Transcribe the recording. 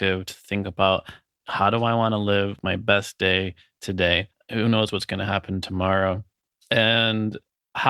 to think about how do I want to live my best day today? Who knows what's going to happen tomorrow? And how